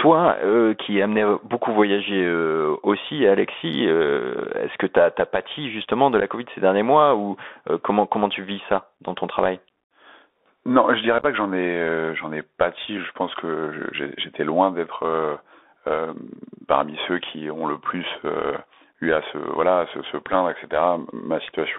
Toi, euh, qui as amené beaucoup voyager aussi, Alexis, est-ce que tu as, as, pâti justement de la Covid ces derniers mois ou comment, comment tu vis ça dans ton travail Non, je dirais pas que j'en ai, j'en ai pâti. Je pense que j'étais loin d'être parmi ceux qui ont le plus eu à se, voilà, se, se, plaindre, etc. Ma situation